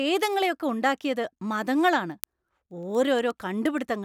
പ്രേതങ്ങളെ ഒക്കെ ഉണ്ടാക്കിയത് മതങ്ങളാണ്. ഓരോരോ കണ്ടുപിടിത്തങ്ങൾ!